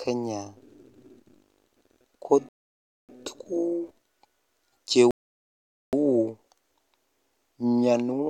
kenya ko tuguk cheu mianwogik,